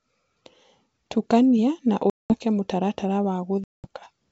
tũkanĩa na ũthake mũtaratara wa guthaka